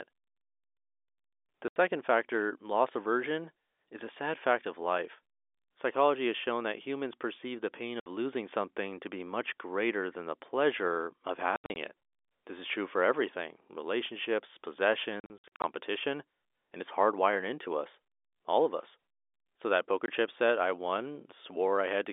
The second factor, loss aversion, is a sad fact of life. Psychology has shown that humans perceive the pain losing something to be much greater than the pleasure of having it. This is true for everything relationships, possessions, competition, and it's hardwired into us, all of us. So that poker chip set I won, swore I had to